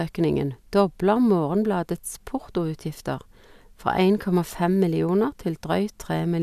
dobler Morgenbladets portoutgifter fra 1,5 millioner til drøyt tre